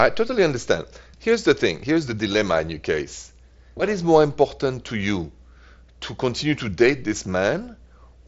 I totally understand. Here's the thing here's the dilemma in your case. What is more important to you? To continue to date this man?